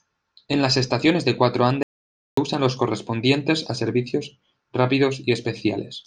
En las estaciones de cuatro andenes usa los correspondientes a servicios rápidos y especiales.